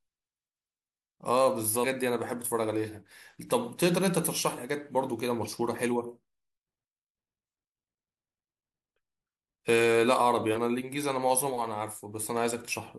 اه بالظبط الحاجات دي انا بحب اتفرج عليها طب تقدر انت ترشح لي حاجات برضو كده مشهوره حلوه آه لا عربي انا الانجليزي انا معظمه انا عارفه بس انا عايزك تشرح